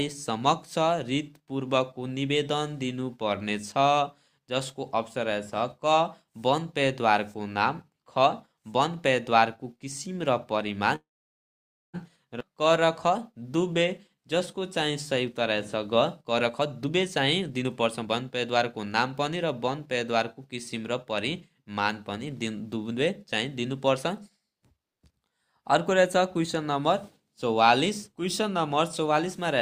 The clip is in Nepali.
समक्ष रितपूर्वकको निवेदन दिनुपर्नेछ जसको अवसर रहेछ क वन पेयद्वारको नाम ख वन पेद्वारको किसिम र परिमाण क र ख दुबे जसको चाहिँ सही उत्तर रहेछ ग क र ख दुबे चाहिँ दिनुपर्छ वन पेयद्वारको नाम पनि र वन पेद्वारको किसिम र परिमाण पनि दिन दुबे चाहिँ दिनुपर्छ अर्को रहेछ क्वेसन नम्बर चौवालिस क्वेसन नम्बर चौवालिसमा